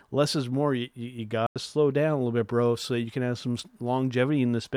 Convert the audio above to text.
less is more. You, you got to slow down a little bit, bro, so you can have some longevity in this